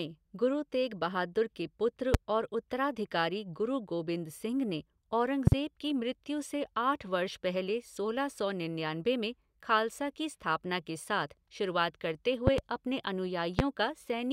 में, गुरु तेग बहादुर के पुत्र और उत्तराधिकारी गुरु गोबिंद सिंह ने औरंगज़ेब की मृत्यु से आठ वर्ष पहले सोलह सौ निन्यानबे में खालसा की स्थापना के साथ शुरुआत करते हुए अपने अनुयायियों का